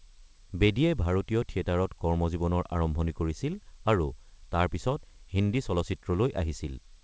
বেদীয়ে ভাৰতীয় থিয়েটাৰত কৰ্মজীৱনৰ আৰম্ভনি কৰিছিল আৰু তাৰ পিছত হিন্দী চলচ্চিত্ৰলৈ আহিছিল।